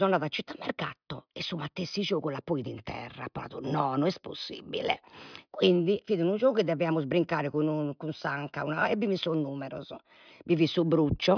so andada a Citta Mercato e su matessi giogu l'apo idu in terra, apo nadu no, no est possibile, quindi fit unu giogu chi deviamus brincare cun cun s'anca e bi fin sos numeros, bi fit su brucio,